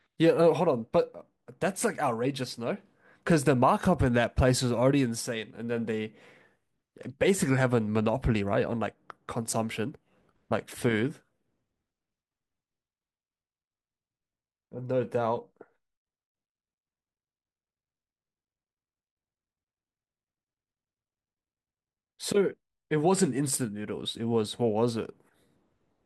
Yeah, uh, hold on. But uh, that's like outrageous, no? Because the markup in that place was already insane. And then they basically have a monopoly, right, on like consumption, like food. Uh, No doubt. So it wasn't instant noodles. It was, what was it?